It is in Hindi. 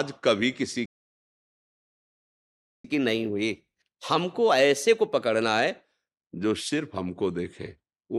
कभी किसी की नहीं हुई हमको ऐसे को पकड़ना है जो सिर्फ हमको देखे वो